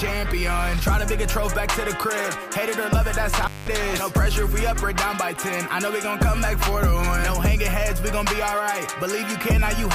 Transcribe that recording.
champion. Trying to big a trove back to the crib. Hate it or love it, that's how it is. No pressure if we up or down by 10. I know we gon' come back for the win. No hanging heads, we gon' be alright. Believe you can, now you